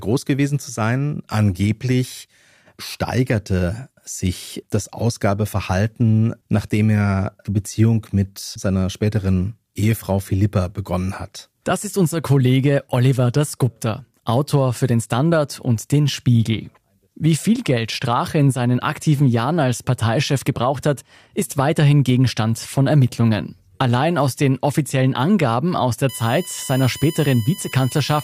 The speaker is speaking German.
groß gewesen zu sein. Angeblich steigerte sich das Ausgabeverhalten, nachdem er die Beziehung mit seiner späteren Ehefrau Philippa begonnen hat. Das ist unser Kollege Oliver Dasgupta, Autor für den Standard und den Spiegel. Wie viel Geld Strache in seinen aktiven Jahren als Parteichef gebraucht hat, ist weiterhin Gegenstand von Ermittlungen. Allein aus den offiziellen Angaben aus der Zeit seiner späteren Vizekanzlerschaft